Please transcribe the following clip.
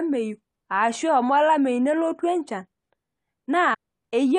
olameyu, ashu eshomo olameyu nelotu enchan. naa eyieu